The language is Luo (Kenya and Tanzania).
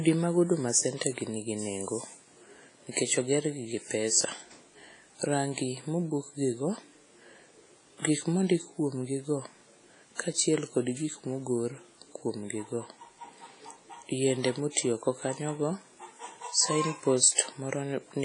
Udi mag Huduma centre gi ningi nengo nikech oger gi gi pesa. Rangi ma obukgi go, gikma ondik kuom gi go kachiel kod gik ma ogor kuom gi go. Yiende motiyo go kanyogo, sign post moro ni